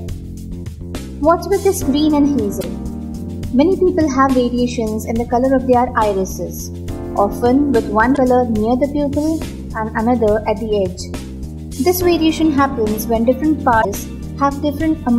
What's with this green and hazel? Many people have variations in the color of their irises, often with one color near the pupil and another at the edge. This variation happens when different parts iris have different